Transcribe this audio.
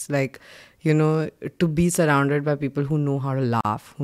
Like, you know, to be surrounded by people who know how to laugh, who